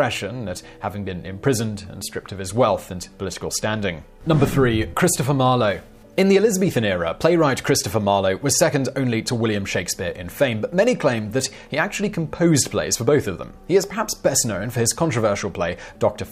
depression at having been imprisoned and stripped of his wealth and political standing. Number 3. Christopher Marlowe in the Elizabethan era, playwright Christopher Marlowe was second only to William Shakespeare in fame, but many claim that he actually composed plays for both of them. He is perhaps best known for his controversial play Dr.